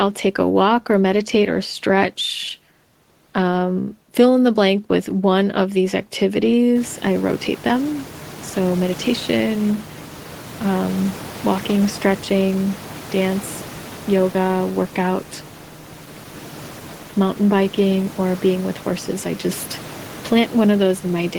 I'll take a walk or meditate or stretch. Um, fill in the blank with one of these activities. I rotate them. So, meditation, um, walking, stretching, dance, yoga, workout, mountain biking, or being with horses. I just plant one of those in my